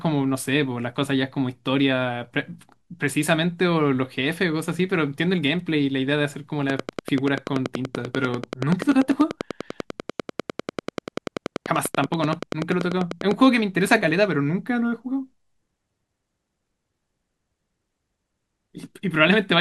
como, no sé, por las cosas ya es como historia pre- precisamente o los jefes o cosas así, pero entiendo el gameplay y la idea de hacer como las figuras con tinta. Pero nunca he tocado este juego. Jamás, tampoco no, nunca lo he tocado. Es un juego que me interesa caleta, pero nunca lo he jugado. Y probablemente